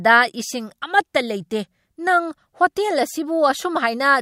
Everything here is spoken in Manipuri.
ꯏꯁꯤꯡ ꯑꯃꯠꯇ ꯂꯩꯇꯦ! ꯅꯪ ꯍꯣꯇꯦꯜ ꯑꯁꯤꯕꯨ ꯑꯁꯨꯝ ꯍꯥꯏꯅ